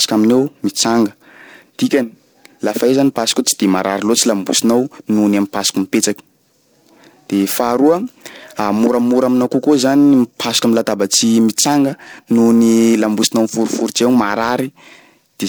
aminy eo mitsanga dikany lafa iha zany mipasoka eo tsy de marary loatry lambosinao noho ny am'mipasoka mipetsaky de faharoa moramora aminao kokoa zany ny mipasoky amin' ny latabatsy mitsanga noho ny lambosinao miforiforitsy eo marary de